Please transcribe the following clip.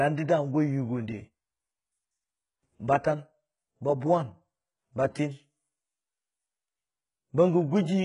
landir də hangʊ a yʊgonde ba tən, ba bʊʊ wan, ba tɨɨn, bəngi gʊjii